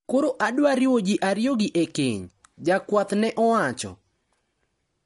Koro adwa riwo ji ariyogi e keny, jakwath ne owacho.